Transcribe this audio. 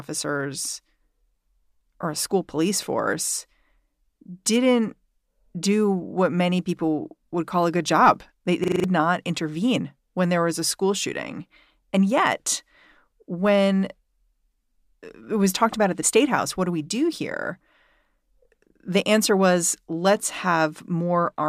officers or a school police force didn't do what many people would call a good job. They, they did not intervene when there was a school shooting. And yet, when it was talked about at the state house, what do we do here? The answer was let's have more